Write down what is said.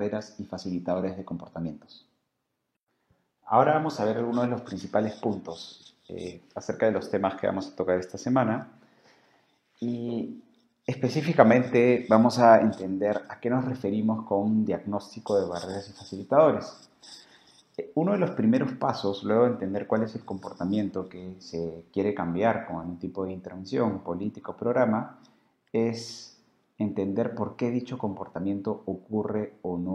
barreras y facilitadores de comportamientos. Ahora vamos a ver algunos de los principales puntos eh, acerca de los temas que vamos a tocar esta semana. Y Específicamente vamos a entender a qué nos referimos con un diagnóstico de barreras y facilitadores. Eh, uno de los primeros pasos, luego de entender cuál es el comportamiento que se quiere cambiar con un tipo de intervención, político o programa, es entender por qué dicho comportamiento ocurre o no